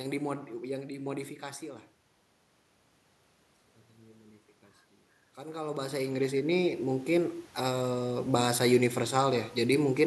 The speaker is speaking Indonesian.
yang dimod, yang dimodifikasi lah, kosakata yang dimodifikasi. Kan kalau bahasa Inggris ini mungkin eh, bahasa universal ya, jadi mungkin